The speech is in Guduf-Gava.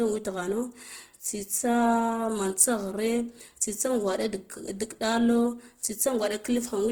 witghano tsitsa man tsog ghire tsitsa gwa gwaɗa dig ɗalo tsitsa gwaɗa kilfe in